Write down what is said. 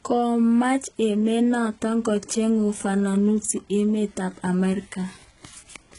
Komaach emenoto kocher ufafanusi emet ab Ameriga